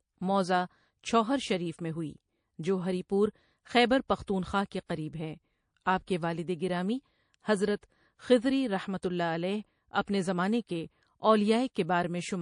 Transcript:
موضع چھوہر شریف میں ہوئی جو ہری پور خیبر پختونخوا کے قریب ہے آپ کے والد گرامی حضرت خضری رحمۃ اللہ علیہ اپنے زمانے کے اولیائے کبار میں